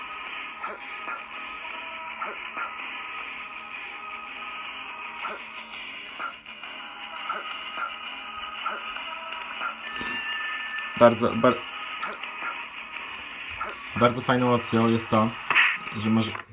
bardzo, bar... bardzo fajną opcją jest to, że może...